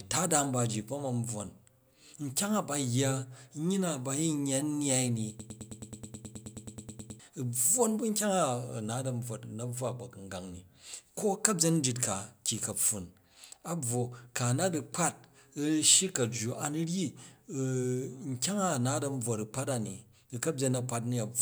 tada nba ji u̱bva ma̱n bvwo, nkyong a ba yya nyyi na ba yin yya nnyai ni, bvwon bu̱ nkyang a naat an bvwot u̱ na̱bvwa ba̱gungang i ko u̱ ka̱byen njit ka ki ka̱pffun a̱bvwo ka nat u̱ kpat u̱ shyi ka̱jju abvwo nkyang a naat u̱ bvwot u kpat a ni u ka̱byen a̱kpat ni a